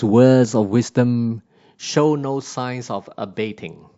words of wisdom show no signs of abating